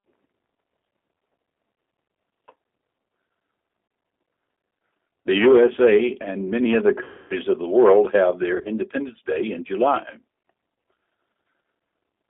The USA and many other countries of the world have their independence day in July.